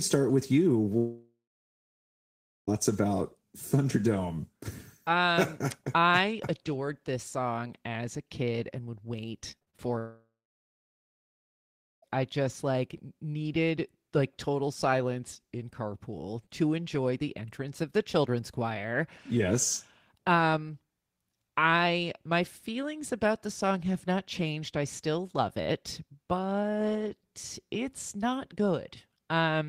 start with you? What thoughts about Thunderdome? um, I adored this song as a kid and would wait for I just like needed like total silence in carpool to enjoy the entrance of the children's choir. Yes. Um I my feelings about the song have not changed. I still love it, but it's not good. Um